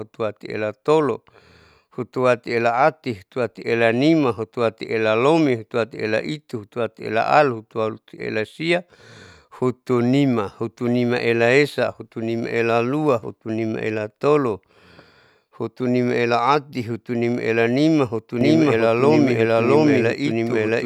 hutuatiela tolo, hutuatiela ati, hutuatiela nima, hutuatiela lomi, hutuatiela itu, hutuatiela alu, hutuatiela sia, hutunima, hutunimaela esa, hutunimaela lua, hutunimaela tolo, hutunimaela ati, hutunimaela nima, hutunimaela lomi, hutunimaela itu,